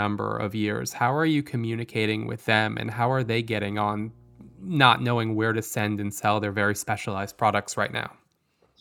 number of years. How are you communicating with them, and how are they getting on? Not knowing where to send and sell their very specialized products right now.